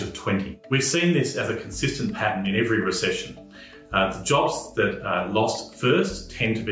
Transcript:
of 20. We've seen this as a consistent pattern in every recession. Uh, the jobs that are lost first tend to